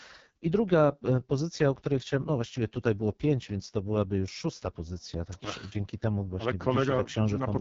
I druga e, pozycja, o której chciałem, no właściwie tutaj było pięć, więc to byłaby już szósta pozycja. Tak, Ach, dzięki temu właśnie ale kolega na